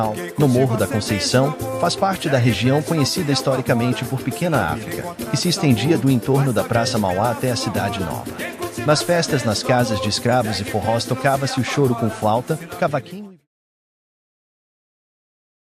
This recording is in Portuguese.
no Morro da Conceição, faz parte da região conhecida historicamente por Pequena África, que se estendia do entorno da Praça Mauá até a Cidade Nova. Nas festas nas casas de escravos e forrós tocava-se o choro com flauta, cavaquinho e violão. A Pedra do Sal fica no coração